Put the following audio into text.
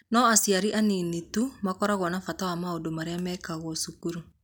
No aciari anini tu makoragwo na bata na maũndũ marĩa mekagwo cukuru.